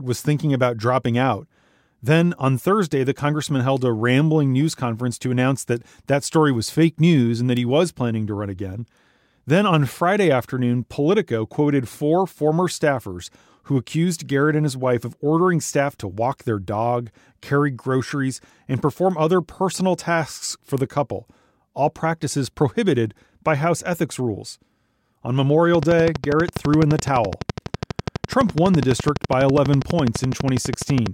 was thinking about dropping out. Then on Thursday, the congressman held a rambling news conference to announce that that story was fake news and that he was planning to run again. Then on Friday afternoon, Politico quoted four former staffers who accused Garrett and his wife of ordering staff to walk their dog, carry groceries, and perform other personal tasks for the couple, all practices prohibited by House ethics rules. On Memorial Day, Garrett threw in the towel. Trump won the district by 11 points in 2016.